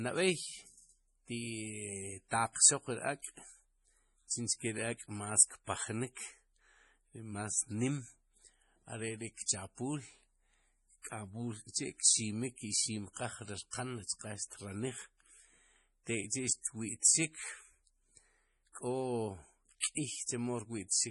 ti'taqxaq ri ak'chinchkee ri ak'más kpajnik, ri más nim, are ri kchapuul, kk'amuul kçhi'ki'ximqaj riq qan rech qa xtranij, tek'chi'xtwi'txik k'o k'iy chemo rwi'txik